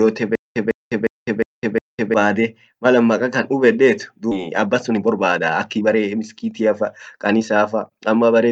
yoyoye pengine borbade malan maka kan hubeddet yaani maka sunnin borbadaa akii bare miskitiafa kanisafa ama bare